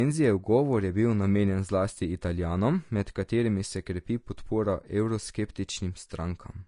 Renzijev govor je bil namenjen zlasti Italijanom, med katerimi se krepi podpora evroskeptičnim strankam.